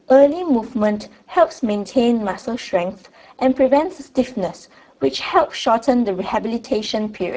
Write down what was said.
early movement helps maintain muscle strength and prevents stiffness which help shorten the rehabilitation period